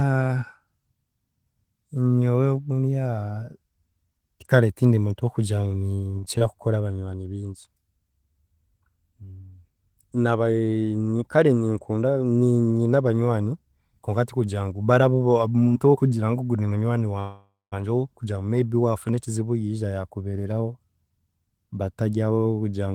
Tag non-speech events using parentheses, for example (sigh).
(hesitation) nyowe obundyaha kare tindi muntu w’okugira ngu ninkira kukora abanywani bingi, n’aba kare ninkunda nyi- nyine abanywani konka tikugira ngu bari abu omuntu ow’okugira ng’ogu nimunywani wangye ow’okugira ngu may be waafune ekizibu yiija yaakubeereraho bataryabo ab’okugira